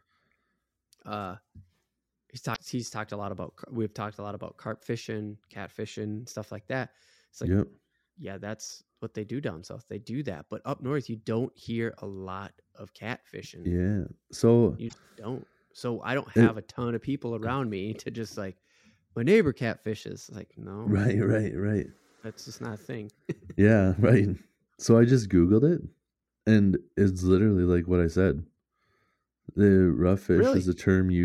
uh, he's talked he's talked a lot about we've talked a lot about carp fishing, cat fishing, stuff like that. It's like, yep. yeah, that's what they do down south. They do that, but up north you don't hear a lot of cat fishing. Yeah, so you don't. So I don't have it, a ton of people around me to just like my neighbor catfishes. It's like, no. Right, right, right. That's just not a thing. yeah, right. So I just Googled it and it's literally like what I said. The rough fish really? is a term